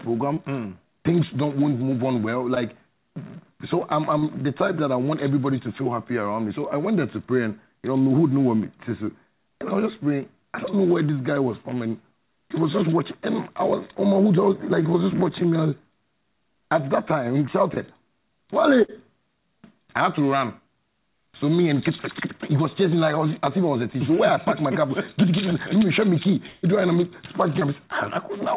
program. Mm. Things don't won't move on well. Like, so I'm, I'm the type that I want everybody to feel happy around me. So I went there to pray, and you know, who knew what me? And I was just praying. I don't know where this guy was from, and he was just watching. And I was on my hood, was, like, was just watching me. At that time, he shouted, Wale! I had to run. So me and he was chasing like I was as if I was a thief. So where I park my car, get get me show me key, do and me spark jam. I could ah,